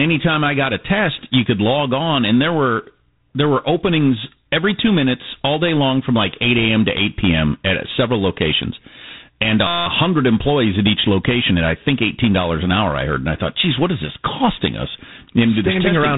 anytime I got a test, you could log on and there were there were openings every two minutes all day long from like 8 a.m. to 8 p.m. at several locations and 100 employees at each location at I think $18 an hour I heard and I thought geez what is this costing us in standing testing, around